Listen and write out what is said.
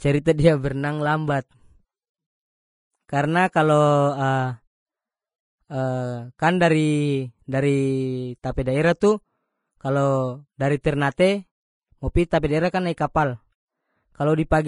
bacarita dia bernang lambat karena kalo kan dari- dari ta pe daerah tu kalo dari ternate mo pi ta pe daerah kan nae kapal kalo di pagi